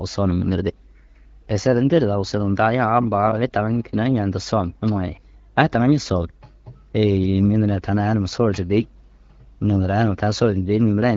busoo na munurdi. Leseyindigire daa busuroo na munurdi tani aa abba aa mi taŋa nîkine ru ñendu soom? aya taŋa ña sooma? Hêyi mi niree tani aya numa soorde bêi nuŋore aya numa tani soorde bêi niŋ mire